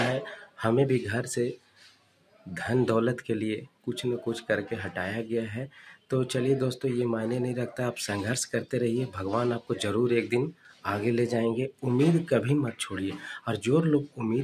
है हमें भी घर से धन दौलत के लिए कुछ न कुछ करके हटाया गया है तो चलिए दोस्तों ये मायने नहीं रखता आप संघर्ष करते रहिए भगवान आपको ज़रूर एक दिन आगे ले जाएंगे उम्मीद कभी मत छोड़िए और जो लोग उम्मीद